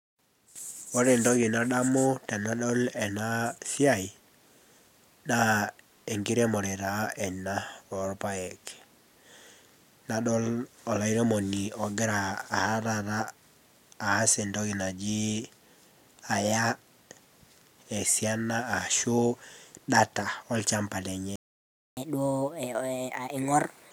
ore entoki nadamu tenadol ena siiai naa enkiremore taa ena oolpaek, nadol olairemoni ogira taa taata aas entoki naji aya esiana ashu, data olchamap lenye, aing'or,